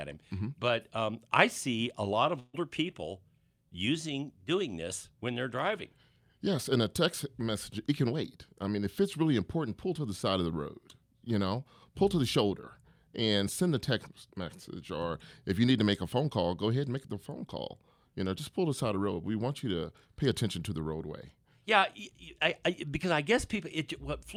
at him. Mm-hmm. But um, I see a lot of older people using doing this when they're driving. Yes, and a text message it can wait. I mean, if it's really important, pull to the side of the road. You know, pull to the shoulder and send a text message. Or if you need to make a phone call, go ahead and make the phone call. You know, just pull to the side of the road. We want you to pay attention to the roadway. Yeah, I, I, because I guess people, it, what